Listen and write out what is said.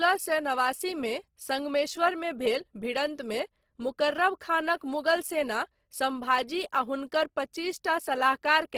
सए नवासीमे सङ्गमेश्वरमे भेल भिड़न्तमे मुकररब खानक मुगल सेना सम्भाजी आ हुनकर पच्चीसटा सलाहकारकेँ